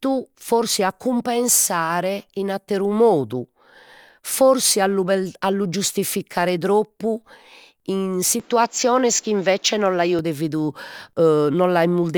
forsi a cumpensare in atteru modu, forsi a lu a lu giustificare troppu in situazziones chi invece non l'aio devidu non l'aimus